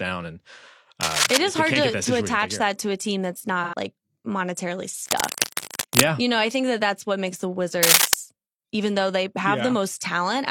down. And uh, it is hard to, to attach that to a team that's not like monetarily stuck. Yeah. You know, I think that that's what makes the Wizards, even though they have yeah. the most talent